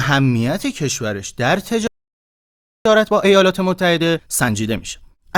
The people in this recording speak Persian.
اهمیت کشورش در تجارت با ایالات متحده سنجیده میشه.